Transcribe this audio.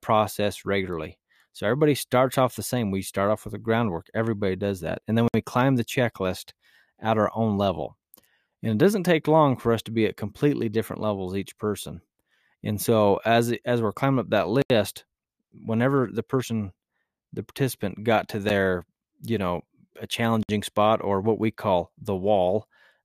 process regularly. So everybody starts off the same. We start off with the groundwork. Everybody does that. And then we climb the checklist at our own level. And it doesn't take long for us to be at completely different levels each person. And so as as we're climbing up that list, whenever the person the participant got to their, you know, a challenging spot or what we call the wall,